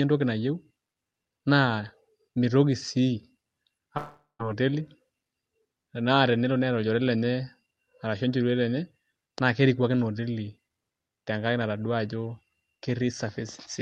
ntoki nayeu naa mitoki sii inooteli anaa tenelo neeta olchore lenye arashu enchoruet enye naakeriku ake enaoteli tengarake natoduaa ajo ketii service